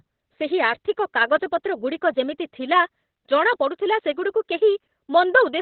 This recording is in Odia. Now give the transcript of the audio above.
ସେହି ଆର୍ଥିକ କାଗଜପତ୍ରଗୁଡ଼ିକ ଯେମିତି ଥିଲା, ଜଣାପଡ଼ୁଥିଲା ସେଗୁଡ଼ିକୁ କେହି ମନ୍ଦ